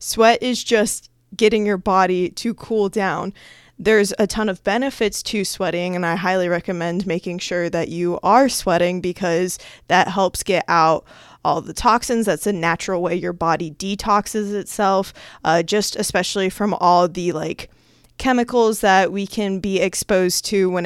Sweat is just getting your body to cool down. There's a ton of benefits to sweating, and I highly recommend making sure that you are sweating because that helps get out all the toxins. That's a natural way your body detoxes itself, uh, just especially from all the like chemicals that we can be exposed to when